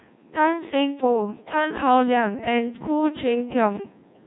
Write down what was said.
Tan Seng Poh Tan Howe Liang and Khoo Cheng Tiong